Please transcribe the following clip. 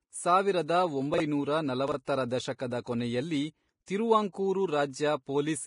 ಸಾವಿರದ ಒಂಬೈನೂರ ನಲವತ್ತರ ದಶಕದ ಕೊನೆಯಲ್ಲಿ ತಿರುವಾಂಕೂರು ರಾಜ್ಯ ಪೊಲೀಸ್